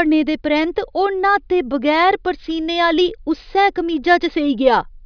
दे परैंत्त ओह् न्हाते बगैर परसीने आह्‌ली उस्सै कमीजा च सेई गेआ।